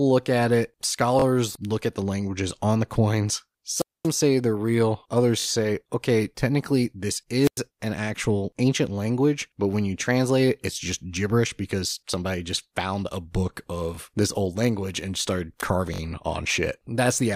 look at it. Scholars look at the languages on the coins. Some say they're real. Others say, okay, technically this is an actual ancient language, but when you translate it, it's just gibberish because somebody just found a book of this old language and started carving on shit. That's the